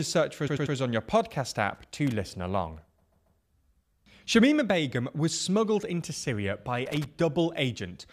just search for us on your podcast app to listen along. Shamima Begum was smuggled into Syria by a double agent